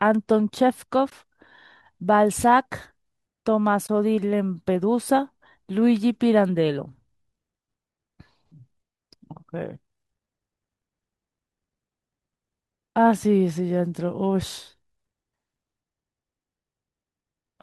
Anton Chekhov, Balzac, Tommaso di Lempedusa, Luigi Pirandello. Okay. Ah, sí, sí, ya entró. Ush. A